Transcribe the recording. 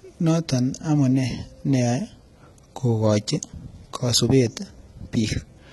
noton neyoe kogochui kosubeet biik,